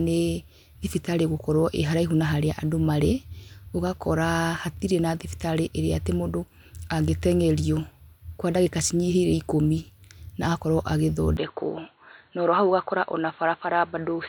nĩ thibitarĩ gũkorwo ĩ haraihu na harĩa andũ marĩ, ũgakora hatirĩ na thibitarĩ ĩría atĩ mũndũ angĩteng'erio kwa ndagĩka cinyihĩire ikũmi na akorwo agĩthondekwo. Na oro hau ũgakora barabara bado